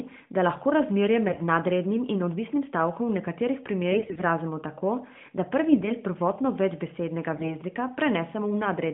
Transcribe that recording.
da lahko razmerje med nadrednim in odvisnim stavkom v nekaterih primerih izrazimo tako, da prvi del prvotno večbesednega veznika prenesemo v nadredni